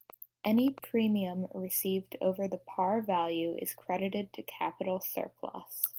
Any premium received over the par value is credited to capital surplus.